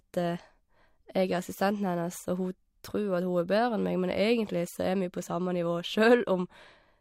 at jeg er assistenten hennes, og hun tror at hun er bedre enn meg, men egentlig så er vi på samme nivå, sjøl om